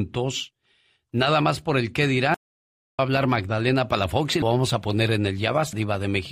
juntos, nada más por el qué dirán. a hablar Magdalena Palafox y vamos a poner en el Ya Basta Diva de México.